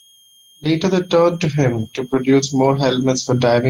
Later they turned to him to produce more helmets for diving